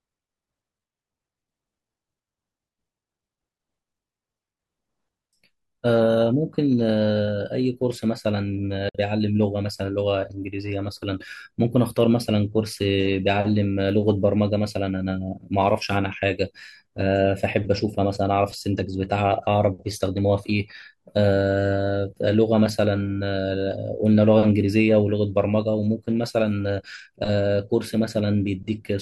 آه، ممكن آه، أي كورس مثلا بيعلم لغة مثلا لغة إنجليزية مثلا ممكن أختار مثلا كورس بيعلم آه، لغة برمجة مثلا أنا ما أعرفش عنها حاجة آه، فأحب أشوفها مثلا أعرف السنتكس بتاعها أعرف بيستخدموها في إيه آه، لغة مثلا آه، قلنا لغة إنجليزية ولغة برمجة وممكن مثلا آه، كورس مثلا بيديك